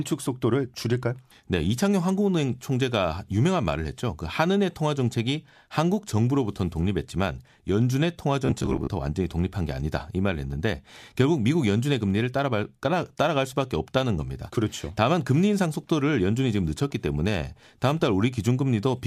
속도를 줄일까요? 네. 이창용 한국은행 총재가 유명한 말을 했죠. 그 한은의 통화 정책이 한국 정부로부터는 독립했지만 연준의 통화 정책으로부터 완전히 독립한 게 아니다 이 말을 했는데 결국 미국 연준의 금리를 따라갈, 따라갈 수밖에 없다는 겁니다. 그렇죠. 다만 금리 인상 속도를 연준이 지금 늦췄기 때문에 다음 달 우리 기준금리도